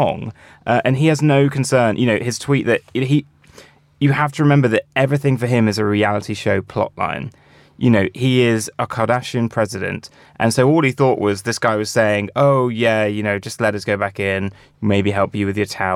wrong. Uh, and he has no concern. You know, his tweet that he, you have to remember that everything for him is a reality show plotline. You know, he is a Kardashian president. And so all he thought was this guy was saying, oh, yeah, you know, just let us go back in, maybe help you with your tower,